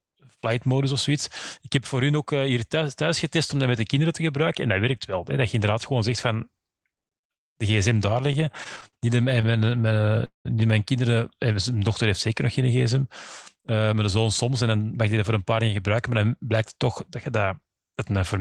flight modus of zoiets. Ik heb voor hun ook hier thuis, thuis, getest om dat met de kinderen te gebruiken en dat werkt wel. Hè? Dat je inderdaad gewoon zegt van de gsm daar liggen, niet mijn, mijn, mijn, mijn kinderen, dus mijn dochter heeft zeker nog geen gsm, mijn zoon soms en dan mag je dat voor een paar in gebruiken, maar dan blijkt toch dat je dat het voor